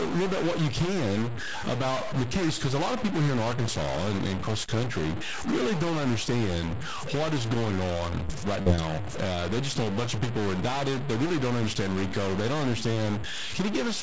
little bit what you can about the case because a lot of people here in Arkansas and, and, across the country really don't understand what is going on right now. Uh, they just know a bunch of people were indicted. They really don't understand RICO. They don't understand. Can you give us